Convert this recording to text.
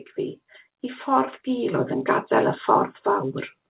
fi i ffordd gul oedd yn gadael y ffordd fawr.